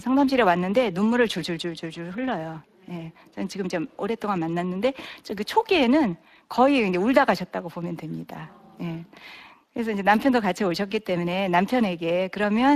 상담실에 왔는데 눈물을 줄줄줄줄줄 흘러요. 예. 저는 지금 좀 오랫동안 만났는데 저 그 초기에는 거의 이제 울다 가셨다고 보면 됩니다. 예. 그래서 이제 남편도 같이 오셨기 때문에 남편에게 그러면